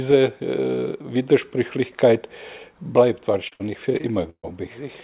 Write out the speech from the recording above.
eh, Widersprüchlichkeit bleibt wahrscheinlich für immer, glaube ich.